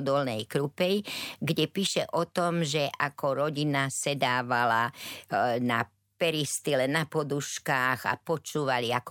Dolnej Krupej, kde píše o tom, že ako rodina sedávala e, na peristyle na poduškách a počúvali, ako